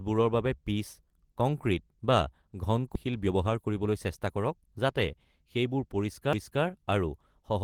পথবোৰৰ বাবে pitch, concrete বা ঘনকৈ শিল ব্যৱহাৰ কৰিবলৈ চেষ্টা কৰক, যাতে সেইবোৰ পৰিষ্কাৰ আৰু